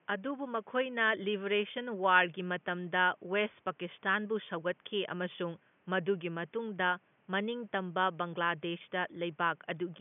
ꯑꯗꯨꯕꯨ ꯃꯈꯣꯏꯅ ꯂꯤꯕꯔꯦꯁꯟ ꯋꯥꯔꯒꯤ ꯃꯇꯝꯗ ꯋꯦꯁꯠ ꯄꯥꯀꯤꯁ꯭ꯇꯥꯟꯕꯨ ꯁꯧꯒꯠꯈꯤ ꯑꯃꯁꯨꯡ ꯃꯗꯨꯒꯤ ꯃꯇꯨꯡꯗ ꯃꯅꯤꯡꯇꯝꯕ ꯕꯡꯒ꯭ꯂꯥꯗꯦꯁꯇ ꯂꯩꯕꯥꯛ ꯑꯗꯨꯒꯤ